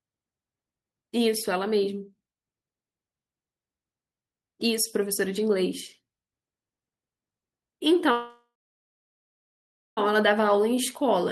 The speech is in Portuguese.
Isso, ela mesma. Isso, professora de inglês. Então, ela dava aula em escola